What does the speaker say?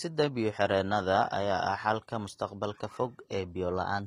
Dhisidda biyo-xireennada ayaa ah xalka mustaqbalka fog ee biyo-la'aanta.